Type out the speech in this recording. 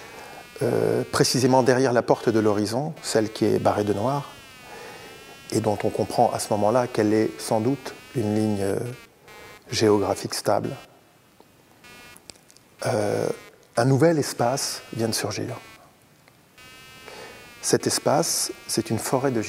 euh, précisément derrière la porte de l'horizon, celle qui est barrée de noir, et dont on comprend à ce moment-là qu'elle est sans doute une ligne euh, géographique stable, euh, un nouvel espace vient de surgir. Cet espace, c'est une forêt de